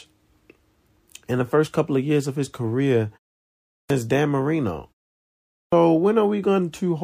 in the first couple of years of his career since Dan Marino. So when are we going to